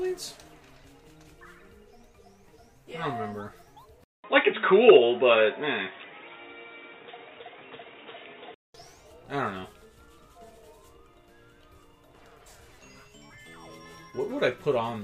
points? Yeah. I don't remember. Like, it's cool, but, eh. I don't know. What would I put on,